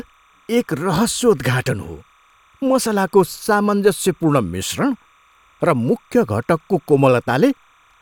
एक रहस्योद्घाटन हो, मसलाको सामञ्जस्यपूर्ण मिश्रण र मुख्य घटकको कोमलताले